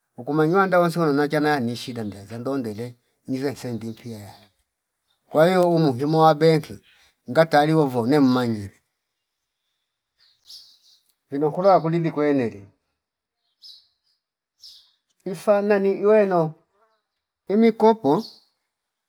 uku manyuwanda wonsi nona chanayo nishida nduzaya ndondele ngize sendi mpiya yane kwa hio umuhimu wa benki ngataliwa uvo ne manyile. Vino kulo wakulili kweneli ifanani iweno imi kopo